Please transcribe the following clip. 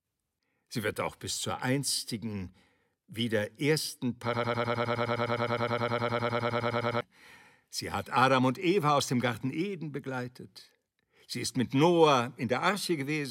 Sie wird auch bis zur einstigen, wieder ersten Sie hat Adam und Eva aus dem Garten Eden begleitet. Sie ist mit Noah in der Arche gewesen.